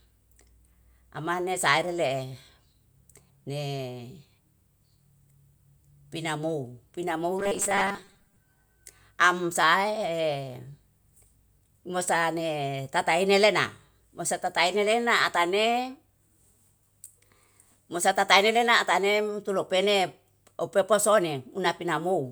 amane saerelee ne pinamou, pianmou reisa amsaae e mosane tataine lena mosa tataine lena atane mutulopene opopohsone unapinamu.